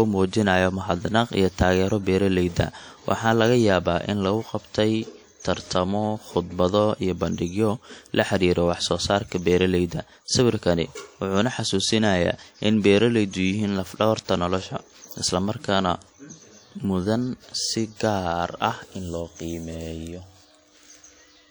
muujinaya mahadnaq iyo taageero beeraleyda. Waxaa laga yaabaa in lagu qabtay tartamo, khudbado, iyo bandhigyo la xiriira wax-soo-saarka beeraleyda. Sawirkani wuxuu na xasuusinayaa in beeraleydu yihiin laf-dhabarta nolosha, isla markaana mudan si gaar ah in loo qiimeeyo.